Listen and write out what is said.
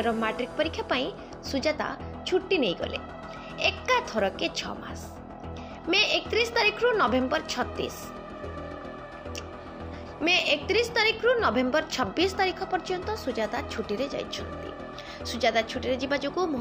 matric ପରୀକ୍ଷା ପାଇଁ ସୁଜାତା ଛୁଟି ନେଇଗଲେ ଏକାଥରକେ ଛଅ ମାସ ମେ ଏକତିରିଶ ତାରିଖରୁ ନଭେମ୍ବର ଛତିଶ মে একত্রিশ তারিখর নভেম্বর ছবিশ তারিখ পর্যন্ত সুজাতা ছুটিরে যাই সুজাতা ছুটিরে যা যোগ